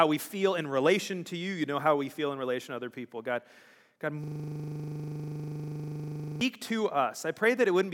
we feel in relation to you. You know how we feel in relation to other people. God, God, move Speak to us. I pray that it wouldn't